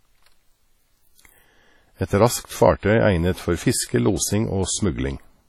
Et raskt fartøy egnet for fiske, losing og smugling.